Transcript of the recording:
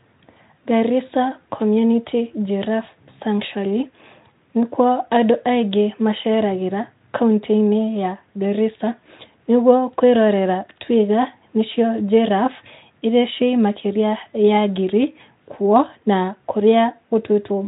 Garissa community giraffe sanctuary nĩkuo andũ aingĩ maceragĩra kauntĩinĩ ya Garissa nĩguo kwĩrorera twiga nĩcio giraffe iria cirĩ makĩria ya ngiri kuo na kũrĩa gũtũĩtwo